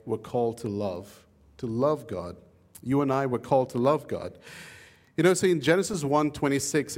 were called to love, to love God. You and I were called to love God. You know, so in Genesis 1 26,